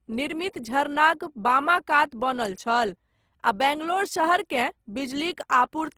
निर्मित झरनाक बामा कात बनल छल, आ बङ्गलोर शहरकेँ, बिजलीक आपूर्ति